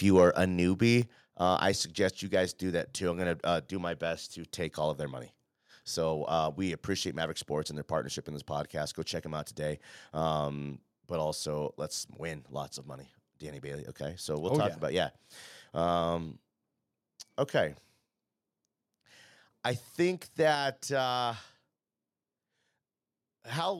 you are a newbie. Uh, I suggest you guys do that too. I'm going to uh, do my best to take all of their money. So uh, we appreciate Maverick Sports and their partnership in this podcast. Go check them out today. Um, but also, let's win lots of money. Danny Bailey. Okay. So we'll oh, talk yeah. about, yeah. Um, Okay. I think that uh, how